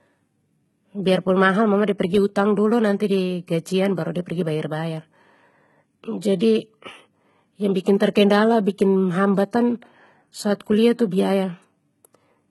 Biar pun mahal mama de pergi hutang dulu nanti de gajian baru de pergi bayar bayar. Jadi, yang bikin terkendala bikin hambatan saat kuliah tu biaya